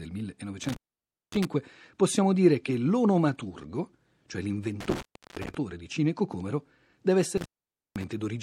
del 1975, possiamo dire che l'onomaturgo, cioè l'inventore, creatore di cinecocomero, deve essere chiaramente d'origine